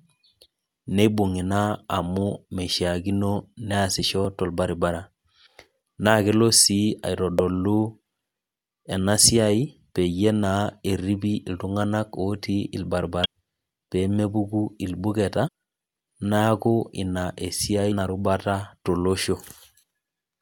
neibung'i naa amu meishaakino neesisho torbaribara. Na kelo si aitodolu enasiai peyie naa erripi iltung'anak otii irbaribarani, pemepuku irbuketa, neeku ina esiai ina rubata tolosho.